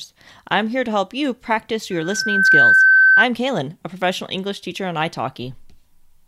I'm here to help you practice your listening skills. I'm Kaylin, a professional English teacher on italki.